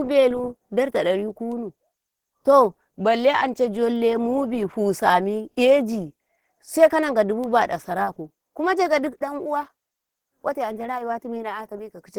belu darta ɗari kunu, to balle ance jolle, mubi, fusami ejii, sai kananka dubu baɗu a saraku kuma Njagau duk ɗan uwa ote ance rayuwa tumi na'yata ka kicei,